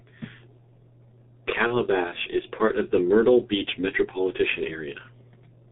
Calabash is part of the Myrtle Beach metropolitan area.